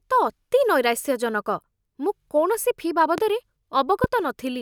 ତ ଅତି ନୈରାଶ୍ୟଜଣକ! ମୁଁ କୌଣସି ଫି' ବାବଦରେ ଅବଗତ ନଥିଲି।